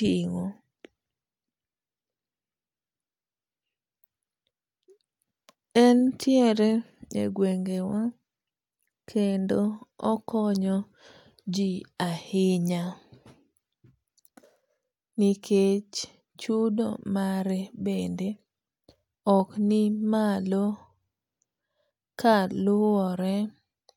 oting'o. Entiere e gwenge wa kendo okonyo ji ahinya nikech chudo mare bende ok ni malo kaluwore